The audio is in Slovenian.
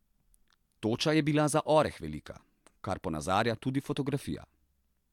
Toča je bila za oreh velika, kar ponazarja tudi fotografija.